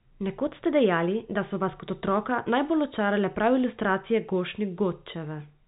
Nekoč ste dejali, da so vas kot otroka najbolj očarale prav ilustracije Gošnik Godčeve.